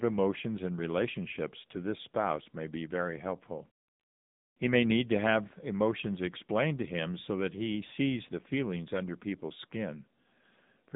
emotions and relationships to this spouse may be very helpful. He may need to have emotions explained to him so that he sees the feelings under people's skin. For